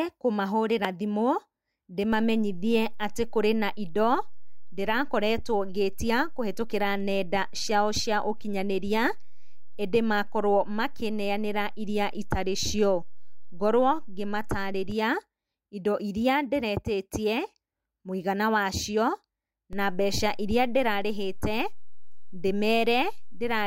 kũmahũrĩra thimũ ndĩmamenyithie atĩ kũrĩ na indo ndĩrakoretwo ngĩtia kũhĩtũkĩra nendainĩ ciao cia ũkinyanĩria ĩndĩ makorwo makĩneyanĩra iria itarĩ cio. Ngorwo ngĩmatarĩrĩa indo iria ndĩretĩtie, mũigana wacio na mbeca iria ndĩrarĩhĩte, ndĩmere